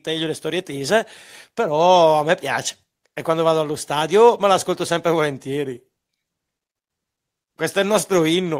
io le storie tese, però a me piace. E quando vado allo stadio me l'ascolto sempre volentieri. Questo è il nostro inno.